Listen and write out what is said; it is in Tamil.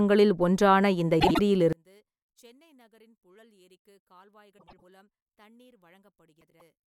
ஒன்றான இந்த ஏரியிலிருந்து சென்னை நகரின் புழல் ஏரிக்குக் கால்வாய்கள் மூலம் தண்ணீர் வழங்கப்படுகிறது.